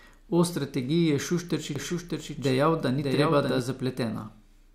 O strategiji je Šušteršič dejal, da ni treba, da je zapletena.